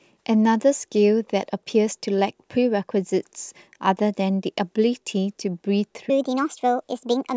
another skill that appears to lack prerequisites other than the ability to breathe through the nostrils is being a